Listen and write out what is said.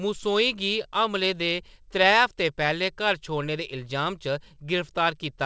मुसौई गी हमलें दे त्रै हफ्ते पैह्‌‌‌लें घर छोड़ने दे इल्जाम च गिरफ्तार कीता